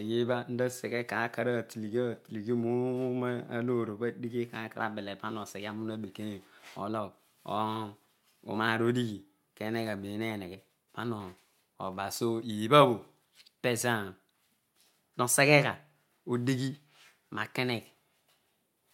aadighidioro osroa loorobho ana kaw abele ana oseghe amune abe̱keny obho ologh um uroaar odighi keneghe roeroheneghe pama oba so ibhabho pezo hoseghegha hodighi makenegh